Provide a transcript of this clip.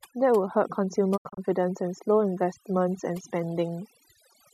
that would hurt consumer confidence and slow investments and spending